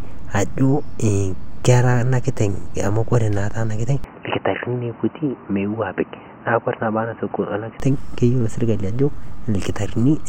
meitoki atum nenai moyaritin, meitoki atum lelo kutiti iltikana, meitoki atum lelo kutiti ooshori, naa inakata naa